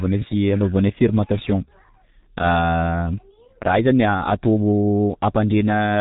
zao anaovanay anaovanay fermentation, ah raha io zany atao ampandriana